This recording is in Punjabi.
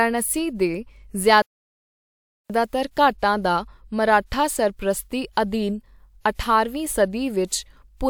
ਵਾਰਾਣਸੀ ਦੇ ਜ਼ਿਆਦਾਤਰ ਘਾਟਾਂ ਦਾ ਮਰਾਠਾ ਸਰਪ੍ਰਸਤੀ ਅਧੀਨ ਅਠਾਰਵੀਂ ਸਦੀ ਵਿੱਚ